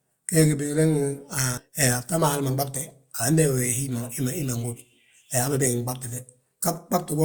gee gi binleefi a he a fta ma hali ma nɓabte, hande hi ma, hi ma ngóbi, hee habe bége nɓabti be, gɓabti go,